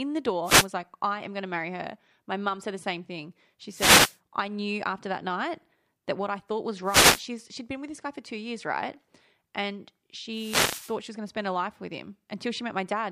in the door and was like, I am going to marry her. My mum said the same thing. She said, I knew after that night that what I thought was right. She's she'd been with this guy for two years, right? And she thought she was going to spend her life with him until she met my dad.